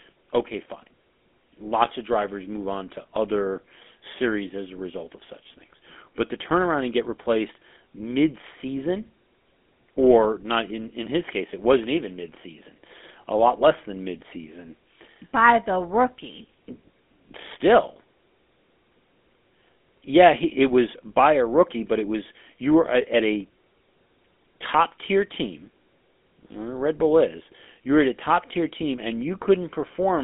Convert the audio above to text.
Okay, fine. Lots of drivers move on to other series as a result of such things. But to turn around and get replaced mid season, or not in, in his case, it wasn't even mid season, a lot less than mid season. By the rookie. Still, yeah, he, it was by a rookie, but it was you were at, a top tier team Red Bull is. You were at a top tier team and you couldn't perform